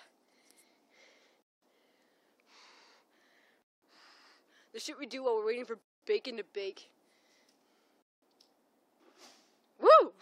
The shit we do while we're waiting for bacon to bake. Woo!